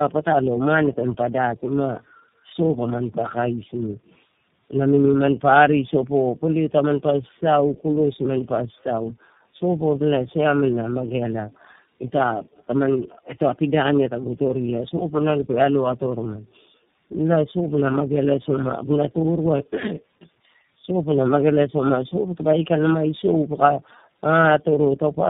mane tampa daki, sopo nalo pe aloaatoromani elae sopo na mageala soma aguna toruai sopo na mageala soma, sopo sopotape aikala ma isou peka atoro, taupa